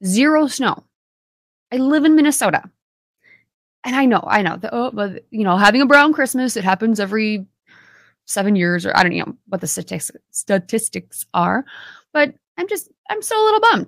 zero snow. I live in Minnesota. And I know, I know that, oh, but you know, having a brown Christmas, it happens every seven years, or I don't know what the statistics statistics are, but I'm just I'm so a little bummed.